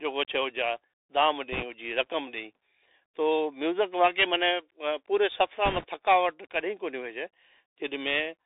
جکو چھے دام ڈے رقم ڈی تو میوزک ماں نیں پوراں سفراں میں تھکاوٹ کڈھے۔ کونیں ہوشے جنیں میں